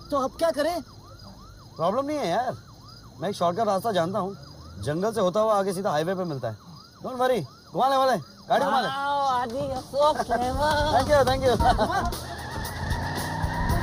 तो अब क्या करें प्रॉब्लम नहीं है यार मैं एक शॉर्टकट रास्ता जानता हूँ जंगल से होता हुआ आगे सीधा हाईवे पे मिलता है डोंट वरी घुमाने वाले ಗಾಡಿ ಮಾಡ ಅದೀಗ so clever thank you thank you